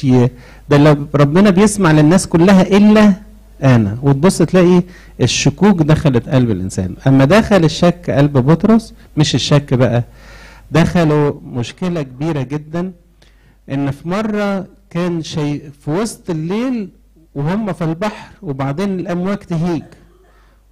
ي... ده لو ربنا بيسمع للناس كلها الا انا وتبص تلاقي الشكوك دخلت قلب الانسان اما دخل الشك قلب بطرس مش الشك بقى دخلوا مشكله كبيره جدا ان في مره كان شيء في وسط الليل وهم في البحر وبعدين الامواج تهيج